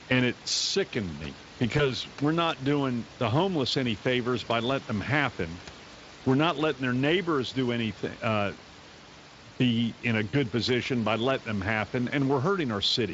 and it sickened me because we're not doing the homeless any favors by letting them happen. We're not letting their neighbors do anything, uh, be in a good position by letting them happen. And we're hurting our city.